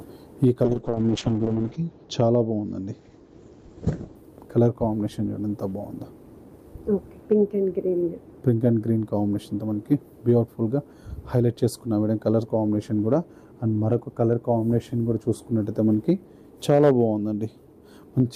ఈ colour combination కూడా మనకి చాలా బాగుందండి కలర్ కాంబినేషన్ చూడండి ఎంత బాగుందో pink and green pink and green కాంబినేషన్తో మనకి బ్యూటిఫుల్గా హైలైట్ చేసుకున్నాం మేడం కలర్ కాంబినేషన్ కూడా అండ్ మరొక కలర్ కాంబినేషన్ కూడా చూసుకున్నట్టయితే మనకి చాలా బాగుందండి మంచి